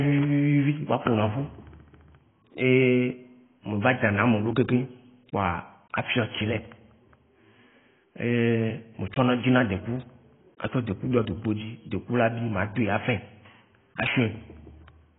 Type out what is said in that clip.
vivivivi va ƒonaƒu. Eye, me va drana eme ɖo kekeŋ kpoa a fiɔtsilɛ. Eye, me tsona dzina deku, atsɔ deku ɖo adokpodzi, deku la bi, ma toe afĩ ashuĩ.